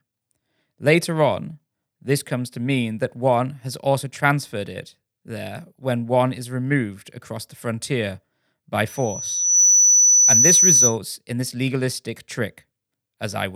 Later on, this comes to mean that one has also transferred it there when one is removed across the frontier by force. And this results in this legalistic trick, as I